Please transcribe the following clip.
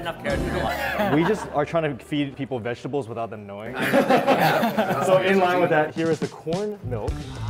enough carrots in your get it. We just are trying to feed people vegetables without them knowing. so in line with that, here is the corn milk.